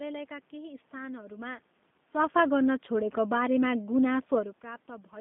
कार्यालयका केही स्थानहरूमा सफा गर्न छोडेको बारेमा गुनासोहरू प्राप्त